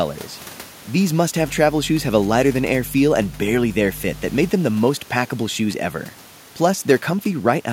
colors. These must have travel shoes have a lighter than air feel and barely there fit that made them the most packable shoes ever. Plus, they're comfy right out